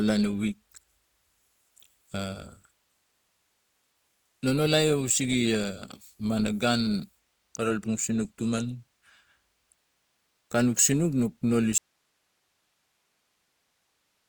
lana wig nondai a usege mana gun ra kalapang sinuk tuman kane nok sinuk nok no